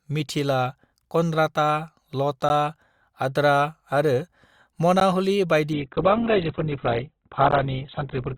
मिथिला, कनराता, लता, अडरा आरो मनाहली बायदि गोबां रायजोफोरनिफ्राय भारानि सान्थ्रिफोरखौ